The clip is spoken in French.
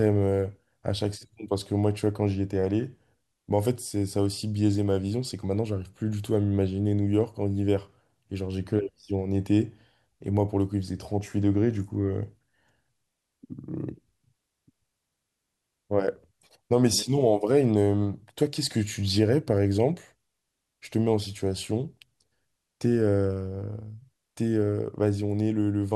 euh, à chaque saison. Parce que moi, tu vois, quand j'y étais allé, bah, en fait, c'est, ça a aussi biaisé ma vision. C'est que maintenant, j'arrive plus du tout à m'imaginer New York en hiver. Et genre, j'ai que la vision en été. Et moi, pour le coup, il faisait huit degrés. Du coup, euh, ouais. Non, mais sinon, en vrai, une, euh, toi, qu'est-ce que tu dirais, par exemple? Je te mets en situation. T'es, euh, t'es, euh, vas-y, on est le, le 20